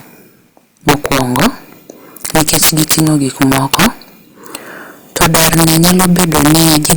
mokuongo nikech gi ting'o gik moko , to dar ni nyalo bedo ni gi